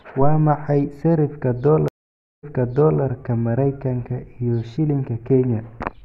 Waa maxay sarifka doolarka Maraykanka iyo shilinka Kenya?